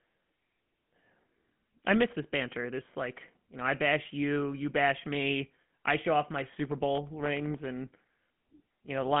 I miss this banter. This like, you know, I bash you, you bash me. I show off my Super Bowl rings and you know,